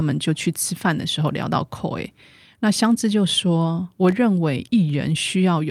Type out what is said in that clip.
们就去吃饭的时候聊到寇伟，那祥子就说：“我认为艺人需要有